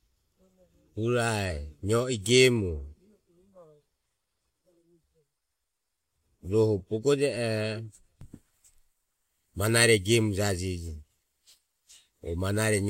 hura e nioe gem rohu bogojeoho manaire gem jiajeji